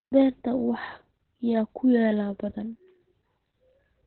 Beertaas waxaa ku yaal lo' badan